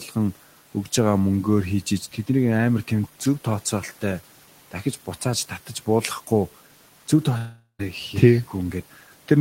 болгон өгж байгаа мөнгөөр хийж иж тэднийг амар тийм зөв тооцоолтой дахиж буцааж татаж буулгахгүй зөв тооцоолтой хийхгүй ингээд тэр